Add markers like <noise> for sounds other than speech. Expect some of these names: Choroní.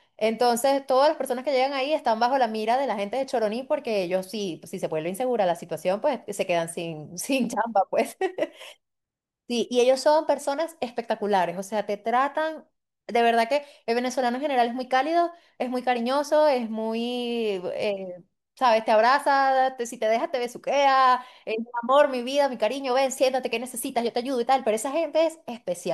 Entonces, todas las personas que llegan ahí están bajo la mira de la gente de Choroní porque ellos sí, si se vuelve insegura la situación, pues se quedan sin, <laughs> sin chamba, pues. <laughs> Sí, y ellos son personas espectaculares, o sea, te tratan, de verdad que el venezolano en general es muy cálido, es muy cariñoso, es muy, eh, sabes, te abraza, te- si te dejas te besuquea, es mi amor, mi vida, mi cariño, ven, siéntate, ¿qué necesitas? Yo te ayudo y tal, pero esa gente es especial,